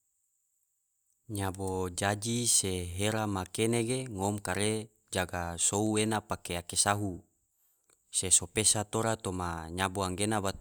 Nyabo jaji se hera ma kene ge ngom kare jaga sou ena pake ake sahu se sopesa tora toma nyabo gena bato,